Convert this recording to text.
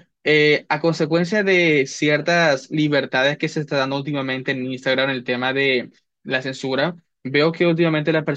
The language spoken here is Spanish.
eh, a consecuencia de ciertas libertades que se está dando últimamente en Instagram, el tema de la censura, veo que últimamente las